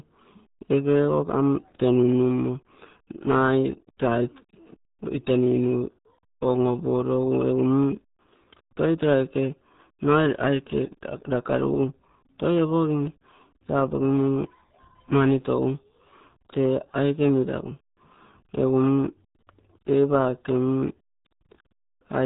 egu ege ogo am tee numnummo nagai tee aike ite ninu on-opuorogu egu mm toi tee aike nagai aike lakarugu toi oopogim, toi apogim moni tou tee aike meragu, egu mm tee paake